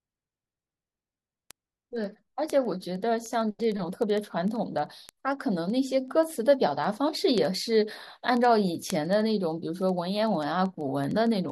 对，而且我觉得像这种特别传统的，它可能那些歌词的表达方式也是按照以前的那种，比如说文言文啊、古文的那种